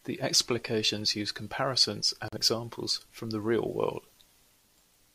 the explications use comparisons and examples from the real world.